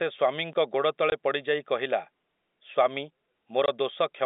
ସେ ସ୍ୱାମୀଙ୍କ ଗୋଡ଼ତଳେ ପଡ଼ିଯାଇ କହିଲା, ସ୍ୱାମୀ, ମୋର ଦୋଷ